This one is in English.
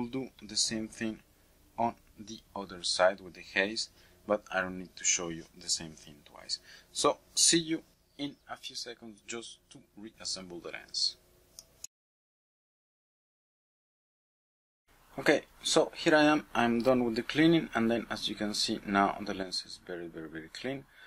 do the same thing on the other side with the haze but I don't need to show you the same thing twice so see you in a few seconds just to reassemble the lens okay so here I am I'm done with the cleaning and then as you can see now the lens is very very very clean